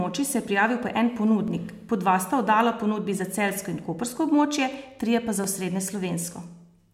območij se je prijavil po en ponudnik, po dva sta oddala ponudbi za celjsko in koprsko območje, trije pa za osrednjeslovensko.